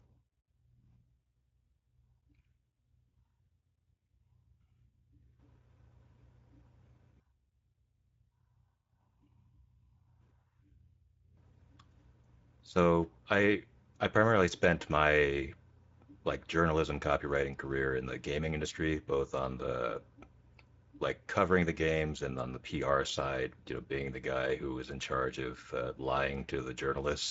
So I I primarily spent my like journalism copywriting career in the gaming industry, both on the like covering the games and on the PR side, you know, being the guy who was in charge of uh, lying to the journalists